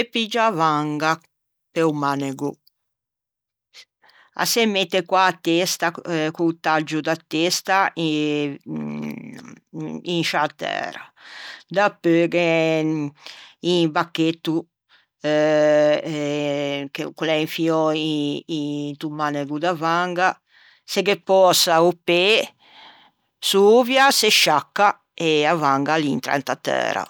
piggia a vanga e o manego a se mette co-a testa co-o taggio da testa eh in sciâ tæra. Dapeu gh'é un bacchetto eh ch'o l'é eh infiou into manego da vanga, se ghe pösa o pê sovia, se sciacca e a vanga a l'intra inta tæra.